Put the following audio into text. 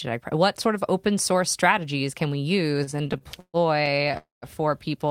genetic? What sort of open source strategies can we use and deploy for people